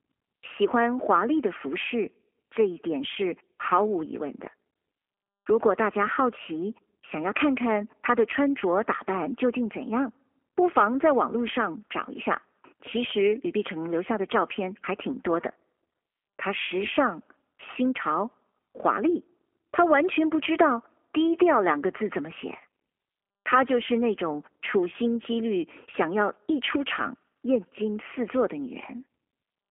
喜欢华丽的服饰，这一点是毫无疑问的。如果大家好奇，想要看看她的穿着打扮究竟怎样，不妨在网络上找一下。其实吕碧城留下的照片还挺多的。她时尚、新潮、华丽，她完全不知道“低调”两个字怎么写。她就是那种处心积虑想要一出场艳惊四座的女人。